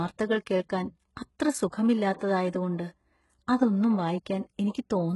വാർത്തകൾ കേൾക്കാൻ അത്ര സുഖമില്ലാത്തതായത് കൊണ്ട് അതൊന്നും വായിക്കാൻ എനിക്ക്